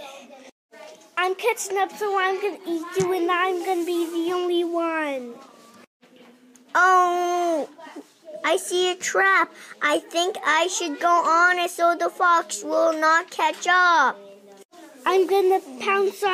I'm catching up, so I'm gonna eat you, and I'm gonna be the only one. Oh I see a trap. I think I should go on it so the fox will not catch up. I'm gonna pounce